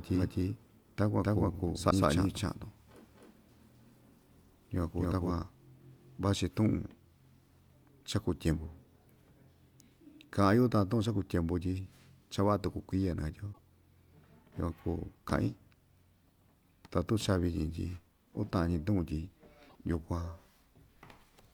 vatyi takuan kuu sa'a ñɨvɨ cha'nu yukuan kuu takuan vachi tu'un cha‑kuu tyempu ka'an‑yu uu ta'an tu'un cha‑kuu tyempu tyi chava'a tuku kuiye nakatyio yukuan kuu ka'in ta tu'un cha vityin tyi uu ta'an‑ñi tu'un tyi yukuan